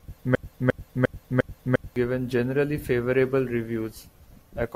given "generally favorable" reviews,